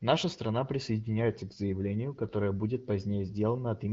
Наша страна присоединяется к заявлению, которое будет позднее сделано от имени